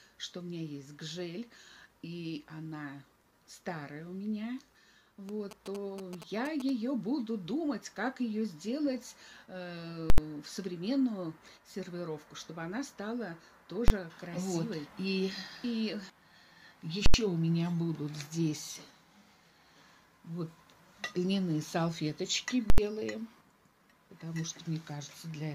что у меня есть гжель, и она старая у меня, вот, то я ее буду думать, как ее сделать э, в современную сервировку, чтобы она стала тоже красивой. Вот. И, и еще у меня будут здесь вот льняные салфеточки белые, потому что, мне кажется, для